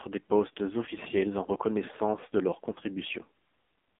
des postes officiels en reconnaissance de leur contribution.